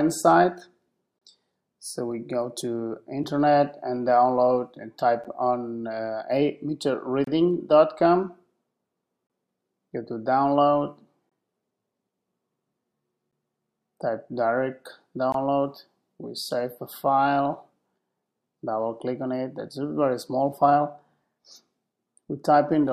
site. So we go to internet and download and type on uh, meterreading.com. Go to download, type direct download, we save the file, double click on it, that's a very small file we type in the